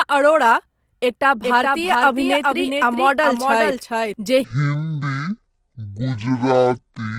अरोड़ा, एकटा भारतीय अभिनेत्री आ मॉडल छथि, जे हिन्दी, गुजराती,